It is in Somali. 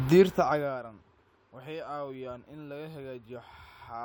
Dhirta cagaaran waxay caawiyaan in la hagaajiyo